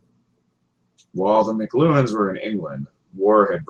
While the McLuhans were in England, war had